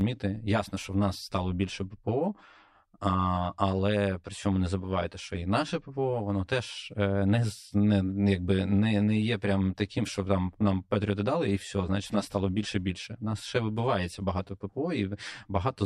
розуміти. Ясно, що в нас стало більше ППО, але при цьому не забувайте, що і наше ППО, воно теж е, не не, якби не не є прям таким, що там нам Петріоти дали, і все, значить, нас стало більше-більше. нас ще вибивається багато ППО, і багато